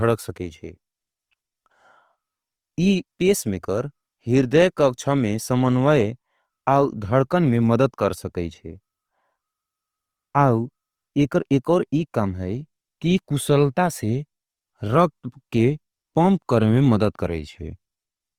धड़क सकेजे। ये प्येस्मेकर हिर्दय का अक्षा में समन्वाए आउ धड़कन में मदद कर सकेजे। आउ एक एक और एक काम है कि ये कुसलता से रख के पॉंप करे में मदद करेजे।